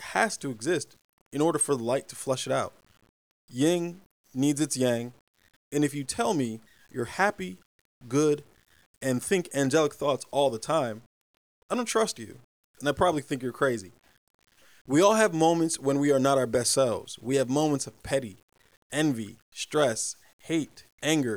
has to exist in order for the light to flush it out. Yin needs its yang. And if you tell me you're happy, good, and think angelic thoughts all the time, I don't trust you. And I probably think you're crazy. We all have moments when we are not our best selves. We have moments of petty, envy, stress, hate, anger,